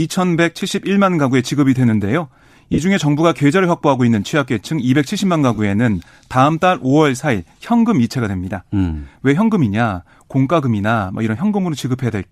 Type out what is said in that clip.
2,171만 가구에 지급이 되는데요. 이 중에 정부가 계좌를 확보하고 있는 취약계층 270만 가구에는 다음 달 5월 4일 현금 이체가 됩니다. 음. 왜 현금이냐? 공과금이나 뭐 이런 현금으로 지급해야 될